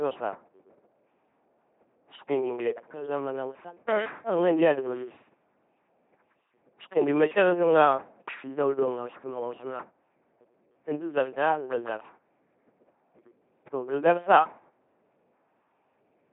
tsowasa skwi ngidakekka man a aman nga ndiya diba’abi sjwi indi mashalika a nin nga’a dawdaw a, sim nga a nasma in d’ dzarda gagarta to gagarsa